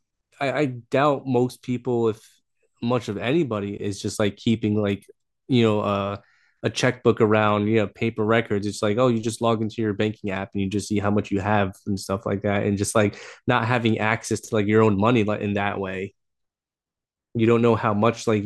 I, I doubt most people, if much of anybody, is just like keeping like you know uh, a checkbook around, you know, paper records. It's like oh, you just log into your banking app and you just see how much you have and stuff like that, and just like not having access to like your own money like in that way. You don't know how much like